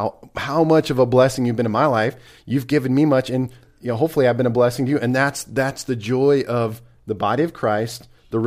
how how much of a blessing you've been in my life. You've given me much and you know, hopefully I've been a blessing to you. And that's that's the joy of the body of Christ, the